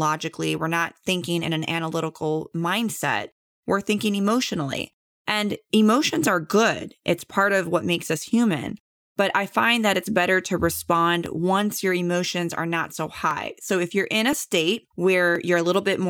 logically. We're not thinking in an analytical mindset. We're thinking emotionally. And emotions are good. It's part of what makes us human. But I find that it's better to respond once your emotions are not so high. So if you're in a state where you're a little bit